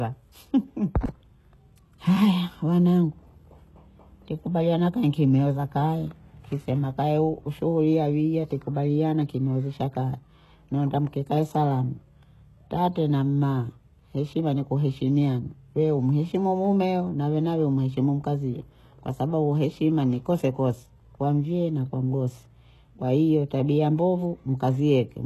haya wanangu ke kubaliana ka nkimeoza kaye, kisema kaye hu shughuli yawia tikubaliana kimeozesha kaya nawe tamkie salamu tate na mma heshima ni kuheshimiana we umuheshimu mumeo nawe nao umuheshimu mkaziyo kwa sababu heshima ni kosekose kwa mvyee na kwa mgosi kwa hiyo tabia mbovu mkazie